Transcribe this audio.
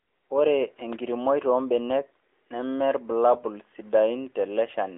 Ore enkirimoi too mbenek neme irbulabul sidain tele shani